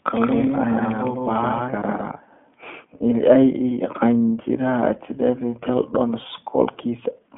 qalliin ayaa loo baahan karaa (ie. qanjidhada Achiliska tendon ama scoliosika).